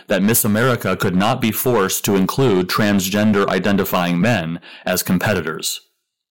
that Miss America could not be forced to include transgender identifying men as competitors.